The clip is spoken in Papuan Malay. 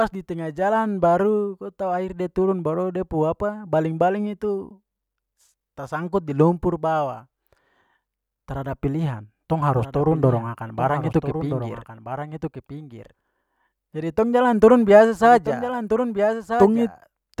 di tengah jalan baru ko tahu air de turun baru da pu baling-baling itu tasangkut di lumpur bawa. Tarada pilihan, tong harus turun dorong akan barang itu ke pinggir. Jadi tong jalan turun biasa saja. Tong ni